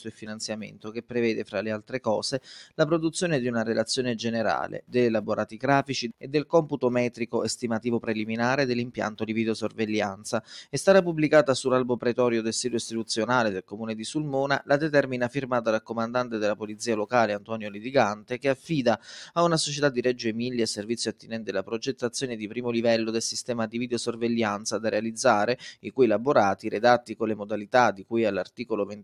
il finanziamento che prevede fra le altre cose la produzione di una relazione generale, dei elaborati grafici e del computo metrico estimativo preliminare dell'impianto di videosorveglianza e sarà pubblicata sull'albo pretorio del sito istituzionale del comune di Sulmona la determina firmata dal comandante della polizia locale Antonio Litigante che affida a una società di Reggio Emilia il servizio attinente alla progettazione di primo livello del sistema di videosorveglianza da realizzare utilizzare, i cui elaborati, redatti con le modalità di cui all'articolo